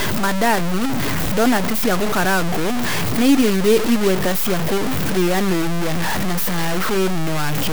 Mandathi, ndonati cia gũkarangwo, nĩ irio irĩ igweta cia kũrĩnyanĩria na cai bũrũri-inĩ wa